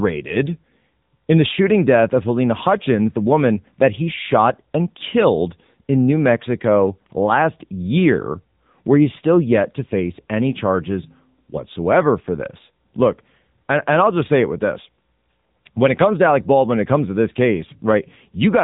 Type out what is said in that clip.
in the shooting death of Halyna Hutchins, the woman that he shot and killed in New Mexico last year, where he's still yet to face any charges whatsoever for this. Look, and, and I'll just say it with this. When it comes to Alec Baldwin, when it comes to this case, right, you got